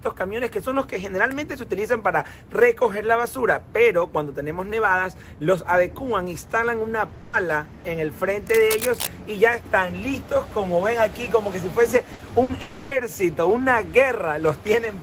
estos camiones que son los que generalmente se utilizan para recoger la basura, pero cuando tenemos nevadas los adecúan, instalan una pala en el frente de ellos y ya están listos, como ven aquí, como que si fuese un ejército, una guerra, los tienen